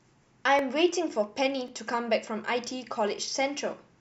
I am waiting for Penny to come back from I T E College Central